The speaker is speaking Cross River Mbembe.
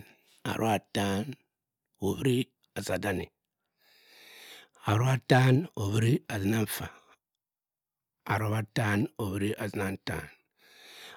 anipataa bhwiri azathang anipataan ohwiri azaananafaa aniputaan ohwiri